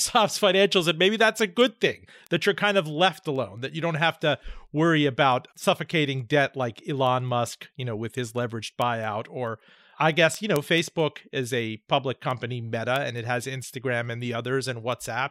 Microsoft's financials, and maybe that's a good thing that you're kind of left alone, that you don't have to worry about suffocating debt like Elon Musk, you know, with his leveraged buyout, or I guess, you know, Facebook is a public company, Meta, and it has Instagram and the others and WhatsApp,